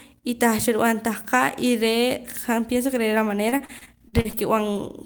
y tah cha rib'an tahqa' y re' han pienso ke re' la manera reh kib'an